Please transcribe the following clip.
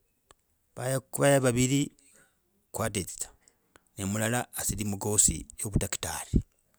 kuya vaviri kwadekitsa ne mulala nshiri mumuise yo abudaktari